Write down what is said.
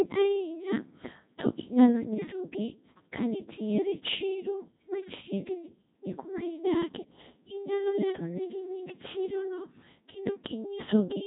ahinya, inyalo nyisogi ka nitiere chiro machiegni gi kuma idake. Inyalo lero ne gi nying chirono no kendo kinyisogi